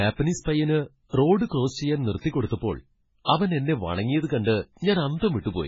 Japanese പയ്യന് road cross ചെയ്യാൻ നിർത്തിക്കൊടുത്തപ്പോൾ അവൻ എന്നെ വണങ്ങിയത് കണ്ട് ഞാൻ അന്തം വിട്ടുപോയി.